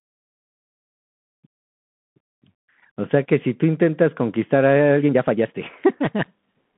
O sea que si tú intentas conquistar a alguien, ya fallaste.